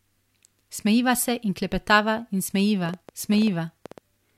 Smejiva se in klepetava in smejiva, smejiva.